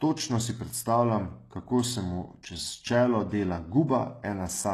Točno si predstavljam, kako se mu čez čelo dela guba, ena